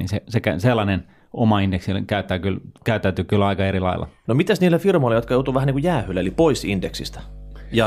niin se, se, sellainen oma indeksi käyttää kyllä, käyttäytyy kyllä aika eri lailla. No mitäs niille firmoille, jotka joutuu vähän niin kuin jäähylle, eli pois indeksistä? Ja